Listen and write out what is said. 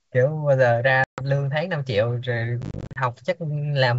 kiểu bao giờ ra lương tháng 5 triệu rồi học chắc làm